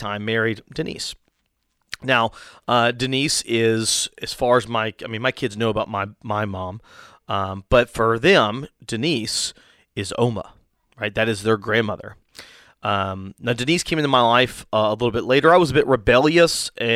time, married Denise. Now, uh, Denise is as far as my, I mean, my kids know about my my mom, um, but for them, Denise is Oma, right? That is their grandmother. Um, now, Denise came into my life uh, a little bit later. I was a bit rebellious,